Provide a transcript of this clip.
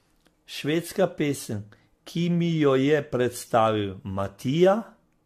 Švedska pesem, ki mi jo je predstavil Matija.